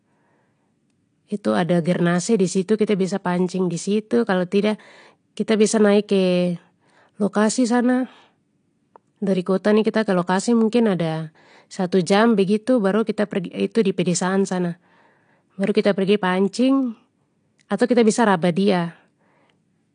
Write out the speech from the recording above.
itu ada gernase disitu kita biasa pancing disitu kalo tidak, kita biasa naik ke lokasi sana, dari kota ni kita ke lokasi mungkin ada satu jam begitu baru kita perg-itu di pedesaan sana, baru kita pergi pancing atau kita biasa rabah dia,